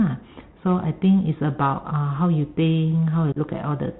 lah so I think it's about uh how you think how you look at all the